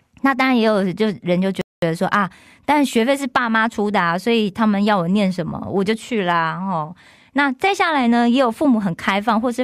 那当然也有，就人就觉得说啊，但学费是爸妈出的，所以他们要我念什么，我就去啦。哦，那再下来呢，也有父母很开放，或是